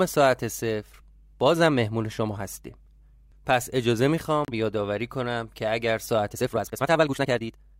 ساعت صفر بازم مهمون شما هستیم پس اجازه میخوام یادآوری کنم که اگر ساعت صفر رو از قسمت اول گوش نکردید